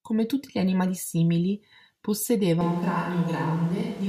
Come tutti gli animali simili, possedeva un cranio grande, di